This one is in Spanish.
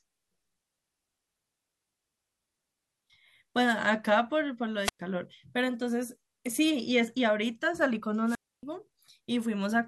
Bueno, acá por, por lo calor. Pero entonces, sí, y, es, y ahorita salí con un amigo y fuimos a